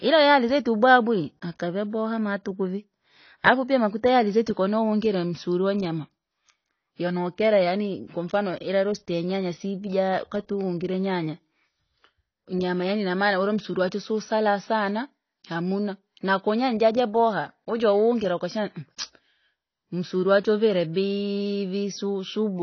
ila ya alizeti ubwabwi, aka vyaboha matuku vii. Alafu pia makuta ya alizeti koiwawungire musuri wa nyama, yonokera yani kwamfano ira rosti ya nyanya sii- vijaa katu uwungire nyanya, nyama inamana ura musure suisala sana! Hamuna, nakunyanya jajaboa, waojo wungira wakashana, msuri wachu waviere bii visusu